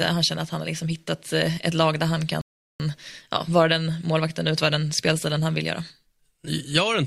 han känner att han har liksom hittat ett lag där han kan ja, vara den målvakten och utföra den spelstilen han vill göra. Jag har en